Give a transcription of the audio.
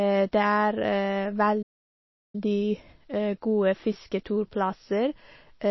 Det er veldig gode fisketurplasser